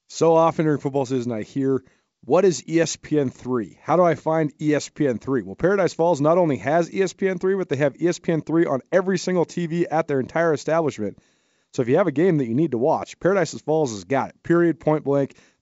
So often during football season, I hear, What is ESPN 3? How do I find ESPN 3? Well, Paradise Falls not only has ESPN 3, but they have ESPN 3 on every single TV at their entire establishment. So if you have a game that you need to watch, Paradise Falls has got it. Period, point blank.